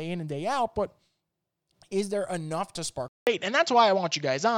day in and day out, but is there enough to spark debate? And that's why I want you guys on.